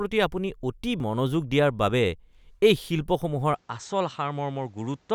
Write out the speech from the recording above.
প্ৰতি আপুনি অতি মনোযোগ দিয়াৰ বাবে এই শিল্প সমূহৰ আচল সাৰমৰ্মৰ গুৰুত্ব